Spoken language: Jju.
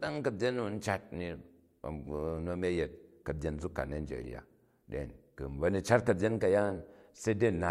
ka̱byen nu n cat ni nu a̱mi a̱yet ka̱byen nzuk ka nijerya. Then ku u bvo ni cat ka̱byen ka̱yaan de dei n